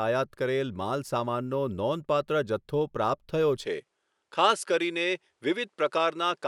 આયાત કરેલ માલસામાનનો નોંધપાત્ર જથ્થો પ્રાપ્ત થયો છે, ખાસ કરીને વિવિધ પ્રકારના